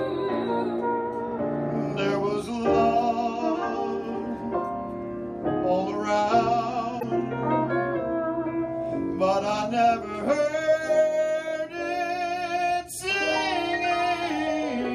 never heard.